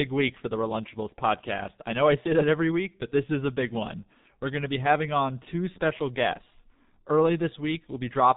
big week for the Relunchables podcast. I know I say that every week, but this is a big one. We're going to be having on two special guests. Early this week, we'll be dropping